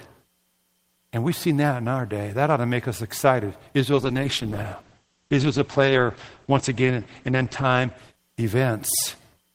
And we've seen that in our day. That ought to make us excited. Israel's a nation now. Israel's a player, once again, in end time events.